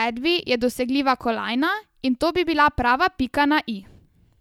izvedbi je dosegljiva kolajna in to bi bila prava pika na i.